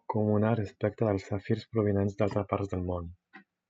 comuna respecte dels safirs provinents d'altres parts del món.